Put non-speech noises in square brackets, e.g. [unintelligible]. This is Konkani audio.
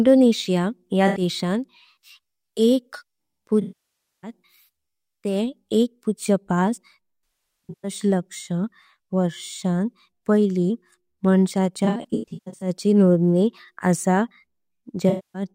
इंडोनेशिया या देशान एक [unintelligible] पूर्णविराम। दशमलव पाच दशलक्ष वर्षां पायली माणसाच्य इतिहासाची । नोंदणी आसा [hesitation]